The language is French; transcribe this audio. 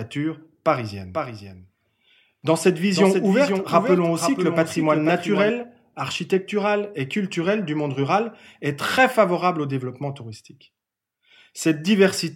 caricatures parisiennes. Dans cette vision ouverte, rappelons aussi que le patrimoine naturel, architectural et culturel du monde rural est très favorable au développement touristique. Cette diversité